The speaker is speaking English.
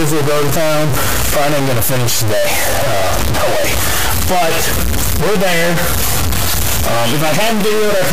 chisel, go to town. Probably even going to finish today. Uh, no way. But we're there. Um, if I hadn't videoed, I